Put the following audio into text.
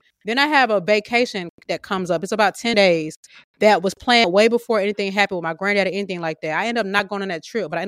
Then I have a vacation that comes up. It's about 10 days that was planned way before anything happened with my granddad or anything like that. I end up not going on that trip, but I end